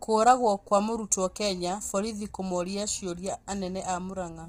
Kũragwo kwa mũrutwo Kenya: Vorithi kũmooria ciũria anene a Murang'a